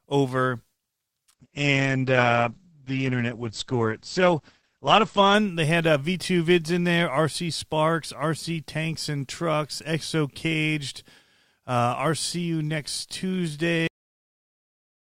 over and uh, the internet would score it. So a lot of fun. They had uh, V2 vids in there, RC Sparks, RC Tanks and Trucks, Exo Caged, uh, RCU next Tuesday.